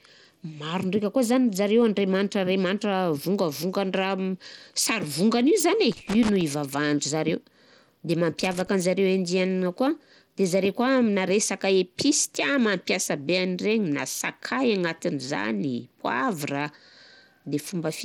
maro ndraika koà zany zareo andriamanitra andriamanitra, vongavongandraha, sary vongan'io zany e, io ny ivavahanzareo. De mampiavaka anzareo Indienne koà de zareo koàa amina resaka épice, tià mampiasa be an'regny na sakay agnatin'izany, poivre. Ny fomba